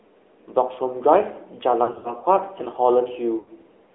Bloxhome Drive Jalan Lam Huat and Holland Hill